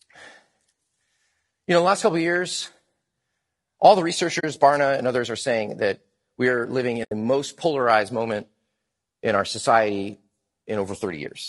You know, the last couple of years, all the researchers, Barna and others, are saying that we are living in the most polarized moment in our society in over 30 years.